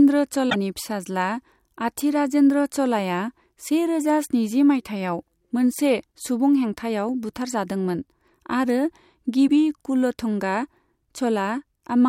च'लानि फिसाज्ला आथीराजेन्द्र च'लाया सेरोजा स्निजि मायथाइयाव मोनसे सुबुं हेंथायाव बुथारजादोंमोन, आरो गिबि कुल'थुंगा च'ला,